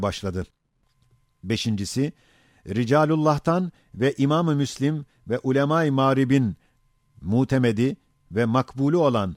başladı. Beşincisi, Ricalullah'tan ve İmam-ı Müslim ve Ulema-i Marib'in mutemedi ve makbulü olan